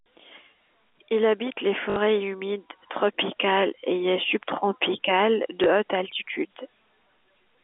Il habite les forêts humides tropicales et subtropicales de haute altitude.